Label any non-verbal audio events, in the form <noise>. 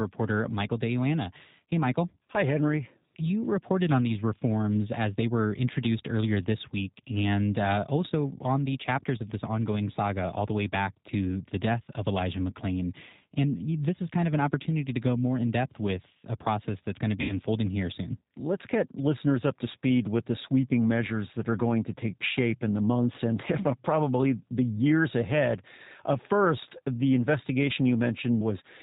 reporter Michael de Yoanna. Hey, Michael. Hi, Henry you reported on these reforms as they were introduced earlier this week and uh, also on the chapters of this ongoing saga all the way back to the death of Elijah McClain. And this is kind of an opportunity to go more in depth with a process that's going to be unfolding here soon. Let's get listeners up to speed with the sweeping measures that are going to take shape in the months <laughs> and probably the years ahead. Uh, first, the investigation you mentioned was